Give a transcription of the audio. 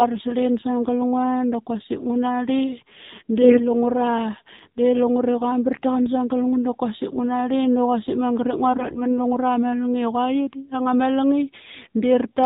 rsrlim sangl ngua, da qnasik ngn narli de lungra. De lungre qnara taqan sangl da quasik ngunari de quasik mangat, nguarat mnlunara malngi qua yia ama lingi de rtaqn